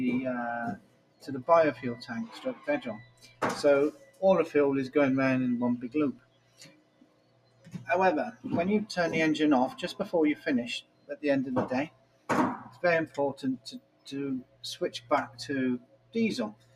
the uh, to the biofuel tank, Stroke veg on. So all the fuel is going round in one big loop. However, when you turn the engine off, just before you finish, at the end of the day, it's very important to, to switch back to diesel.